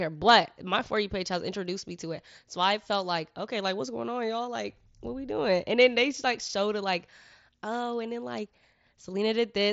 care. But my for you page has introduced me to it. So I felt like, okay, like what's going on, y'all? Like, what we doing? And then they just like showed it like, oh, and then like Selena did this,